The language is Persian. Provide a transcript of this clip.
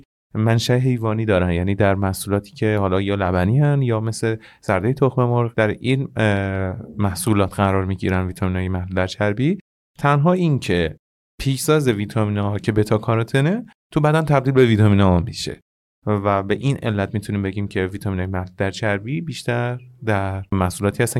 منشه حیوانی دارن یعنی در محصولاتی که حالا یا لبنی هن یا مثل زرده تخم مرغ در این محصولات قرار میگیرن ویتامین های محلول در چربی تنها این که پیشساز ویتامین ها که بتا کاروتنه تو بدن تبدیل به ویتامین ها میشه و به این علت میتونیم بگیم که ویتامین های محلول در چربی بیشتر در محصولاتی هستن